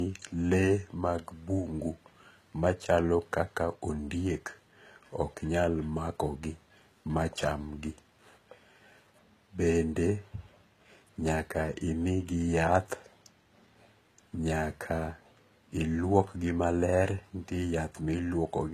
le mag bungu kaka ondiek ok nyal makogi machamgi, bende nyaka imigi yath, nyaka ilwokgi maler, nitie yath ma iluokogi